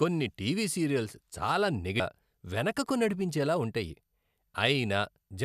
కొన్ని TV serials చాలా నెగటివ్గా, వెనుకకు నడిపించేలా ఉంటాయి, అయినా